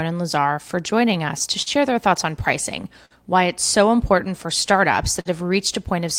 Ronen Lazar for joining us to share their thoughts on pricing, why it's so important for startups that have reached a point of